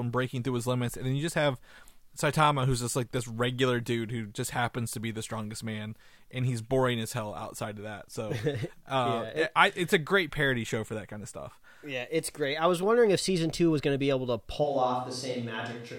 and breaking through his limits, and then you just have Saitama, who's just like this regular dude who just happens to be the strongest man, and he's boring as hell outside of that. So, uh, yeah, it, I, it's a great parody show for that kind of stuff. Yeah, it's great. I was wondering if season two was going to be able to pull off the same magic trick